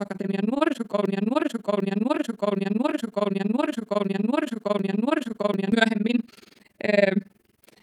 Akatemian nuorisokoulutuksessa, myöhemmin. Öö,